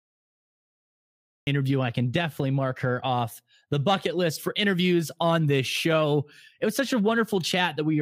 interview. I can definitely mark her off the bucket list for interviews on this show. It was such a wonderful chat that we